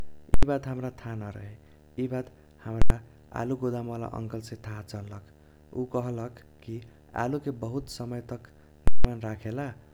इबात हमरा थाह नरहे इबात हमरा आलू गोदामवाला अंकलसे थाह चल्लक। ऊ कहलक कि आलूके बहुत समय तक निमन राखेला